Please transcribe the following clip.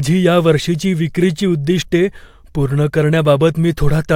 माझी या वर्षीची विक्रीची उद्दिष्टे पूर्ण करण्याबाबत मी थोडा